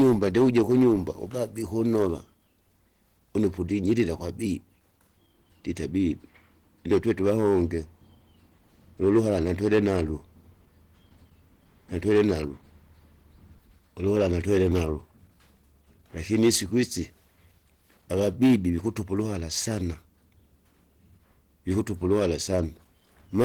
kunyumba ndiuja kunyumba upapa ikunova. Une pondinyirira kwabibi ndita bibi ndinatwe tuvahonge nuluhara natwelenalu natwelenalu, uruhara natwelenalu, alkaini isiku sisi avabibi vikutupa uruhara sanna, vikutupa uruhara sana, maa